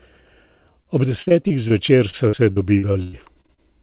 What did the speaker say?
Ob desetih zvečer so se dobivali.